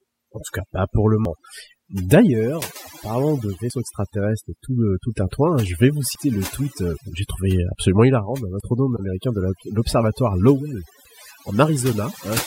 en tout cas pas pour le moment. D'ailleurs, en parlant de vaisseaux extraterrestres et tout le, tout le tintouin, je vais vous citer le tweet euh, que j'ai trouvé absolument hilarant d'un astronome américain de l'observatoire Lowell en Arizona, hein,